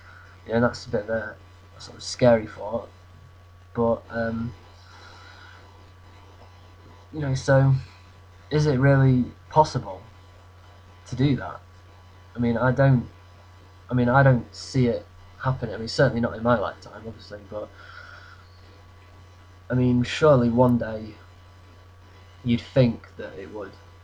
You know, that's a bit of a sort of scary thought, but um, you know, so is it really possible to do that? I mean, I don't. I mean, I don't see it happening. I mean, certainly not in my lifetime, obviously. But I mean, surely one day you'd think that it would.